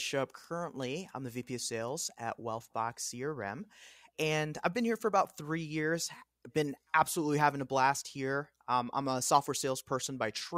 Bishop. Currently, I'm the VP of Sales at Wealthbox CRM, and I've been here for about three years. Been absolutely having a blast here. Um, I'm a software salesperson by